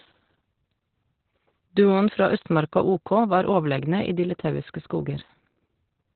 Duoen fra Østmarka OK var overlegne i de litauiske skoger.